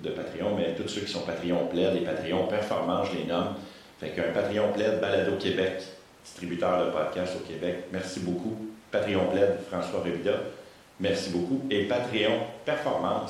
de Patreon, mais tous ceux qui sont Patreon plaid et Patreon performance, je les nomme. Fait qu'un Patreon plaid, Balado Québec, distributeur de podcasts au Québec. Merci beaucoup. Patreon plaid, François Rebida. Merci beaucoup. Et Patreon performance,